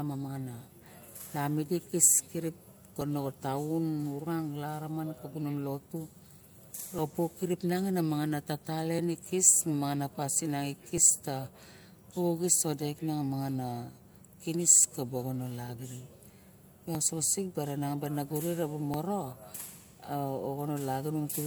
mangana dikis kirip moxa taon mora gunon lotu me osox oxone lagunon me ososik barana nagore maro